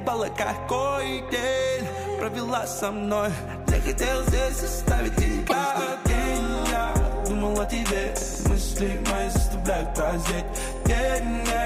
какой день Провела со мной Не хотел здесь оставить тебя День я думал о тебе Мысли мои заставляют прозреть День